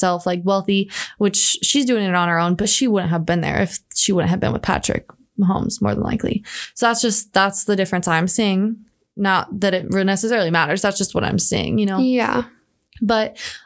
herself like wealthy, which she's doing it on her own, but she wouldn't have been there if she wouldn't have been with Patrick Mahomes, more than likely. So that's just that's the difference I'm seeing. Not that it necessarily matters. That's just what I'm seeing, you know? Yeah. But